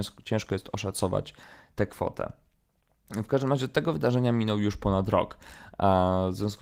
ciężko, jest oszacować tę kwotę. W każdym razie od tego wydarzenia minął już ponad rok, w związku